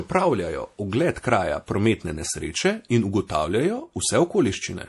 opravljajo ogled kraja prometne nesreče in ugotavljajo vse okoliščine.